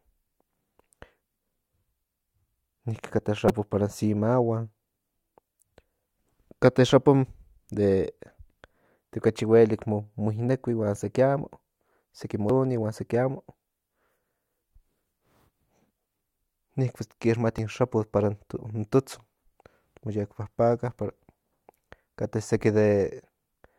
niki kate in xapo para se imahuan kate xapo de okachi huelik mo inekui huan seki amo seki moloni seki amo niki yik kixmati in xapo para in totson moyek papaka pará kate seki de